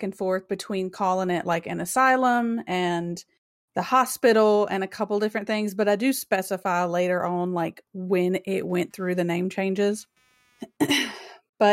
and forth between calling it like an asylum and the hospital and a couple different things, but I do specify later on like when it went through the name changes. But